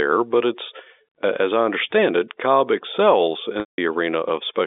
there, but it's, uh, as I understand it, Cobb excels in the arena of special